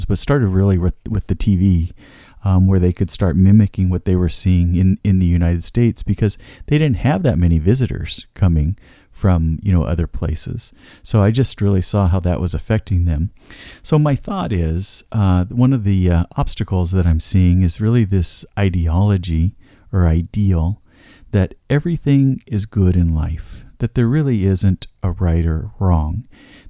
but started really with with the TV um, where they could start mimicking what they were seeing in, in the United States because they didn't have that many visitors coming from you know other places so i just really saw how that was affecting them so my thought is uh, one of the uh, obstacles that i'm seeing is really this ideology or ideal that everything is good in life that there really isn't a right or wrong